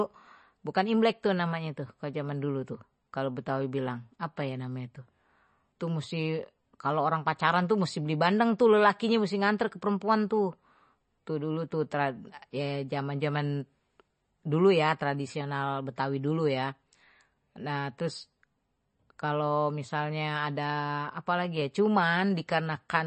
bukan imlek tuh namanya itu kalau zaman dulu tuh kalau betawi bilang apa ya namanya itu mesti kalau orang pacaran tuh mesti beli bandeng tuh lelakinya masih ngantar ke perempuan tuh tuh dulu tuh zaman-zaman dulu ya tradisional betawi dulu ya nah terus kalau misalnya ada apa lagi ya cuman dikarenakan